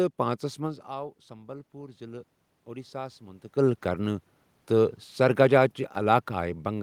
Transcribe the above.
پانژھ ژس منز آو سمبل پوٗر ضلع اوڈیشاہس مٗنتقل كرنہٕ تہٕ سٗرغٗجا ہٕكہِ علاقہٕ آیہ بنگال